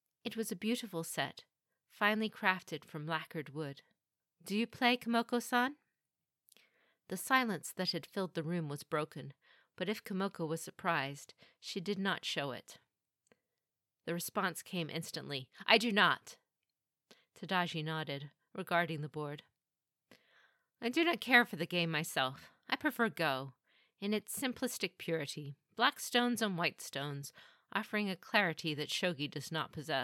It was a beautiful set, finely crafted from lacquered wood. Do you play, Kamoko san? The silence that had filled the room was broken, but if Komoko was surprised, she did not show it. The response came instantly I do not. Tadaji nodded, regarding the board. I do not care for the game myself. I prefer Go, in its simplistic purity, black stones and white stones, offering a clarity that shogi does not possess.